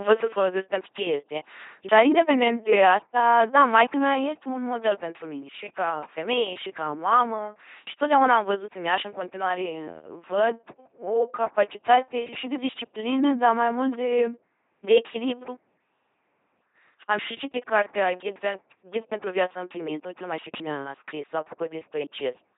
învăț să-l folosesc pentru ce este. Dar independent de asta, da, maica mea este un model pentru mine și ca femeie și ca mamă și totdeauna am văzut în ea și în continuare văd o capacitate și de disciplină, dar mai mult de, de echilibru am și citit cartea Ghid, Vent, Ghid pentru o viață împlinită, uite, nu mai știu cine a scris-o, apropo de stoicism,